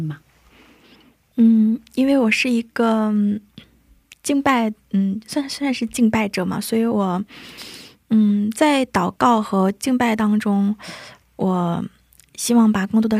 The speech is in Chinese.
吗？嗯，因为我是一个敬拜，嗯，算算是敬拜者嘛，所以我嗯在祷告和敬拜当中。我希望把更多的